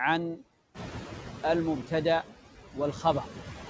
عن المبتدا والخبر